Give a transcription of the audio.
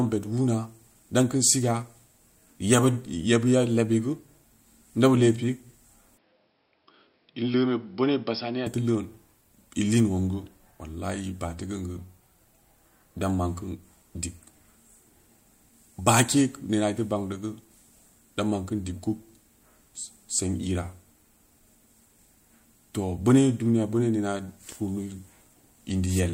gbed wuna dan keun siga yebud yebud ya'i lebeugu inda beu lee piin in leembe boonau baahsa ne teu loon in lin ungdu wallahi iba teu kein geu dan man kein dig bake nena iteu ban deu geu da man kein dig kub seng ira toh boonau duniya boonau ina tu in deu yelya